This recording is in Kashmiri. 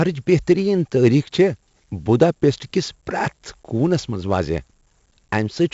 بہترین تٲریخ چھےٚ بٗداپیسٹ کِس پرٛیتھ کونس منٛز واضح، امہِ سٕتۍ